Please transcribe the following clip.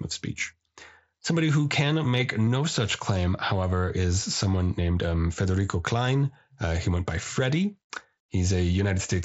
of speech. Somebody who can make no such claim, however, is someone named um, Federico Klein. Uh, he went by Freddy. He's a United States